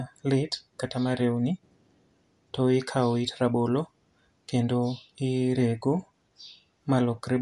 malit kata ma rewni. To ikawo it rabolo kendo i rego malokre